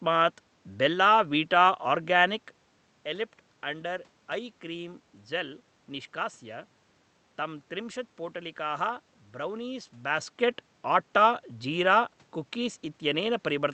इत्यस्मात् Bella Vita organic eyelift under eye cream gel निष्कास्य तं त्रिंशत् पोटलिकाः brownies basket atta jeera cookies इत्यनेन